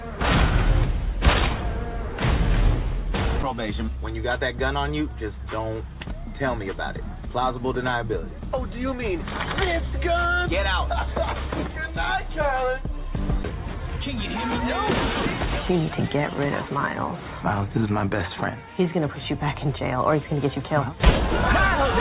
When you got that gun on you, just don't tell me about it. Plausible deniability. Oh, do you mean this gun? Get out. Good night, Collin. Can you hear me now? You need to get rid of Miles. Miles, this is my best friend. He's gonna put you back in jail or he's gonna get you killed. Miles!